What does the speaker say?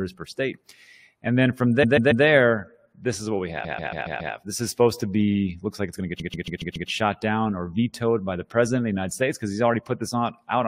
per state. And then from there, this is what we have. This is supposed to be, looks like it's going to get shot down or vetoed by the president of the United States because he's already put this on, out